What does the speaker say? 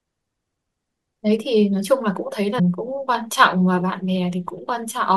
Đấy thì nói chung là cũng thấy là đình cũng quan trọng và bạn bè thì cũng quan trọng